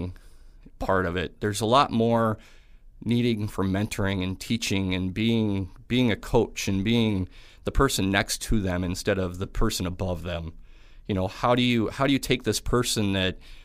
part of it. There's a lot more needing for mentoring and teaching and being being a coach and being the person next to them instead of the person above them. You know, how do you how do you take this person that